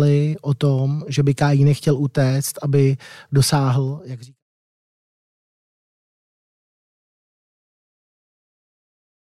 bavili o tom, že by Kajínek chtěl utéct, aby dosáhl, jak říká Kajínek, spravedlnosti, a byl prohlášen za nevinného, respektive aby se znovu